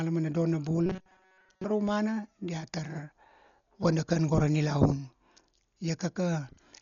mana dona bul. Tara umana dia tar vanakan go ra nilaun. Ia kaka